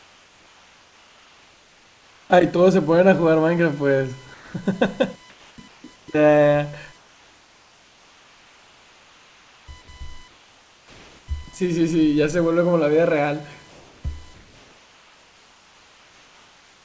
Ah, y todos se ponen a jugar Minecraft, pues. Ya, ya, ya. Sí, sí, sí, ya se vuelve como la vida real.